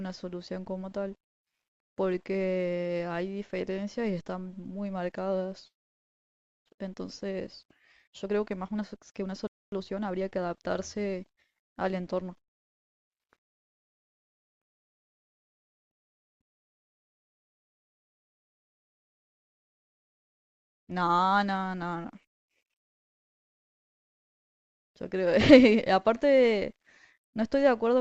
una solución como tal, porque hay diferencias y están muy marcadas. Entonces, yo creo que más una, so- que una solución habría que adaptarse al entorno. No, no, no, no. Yo creo, aparte, no estoy de acuerdo